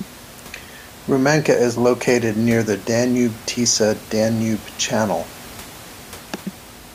Rumenka is located near the Danube-Tisa-Danube channel.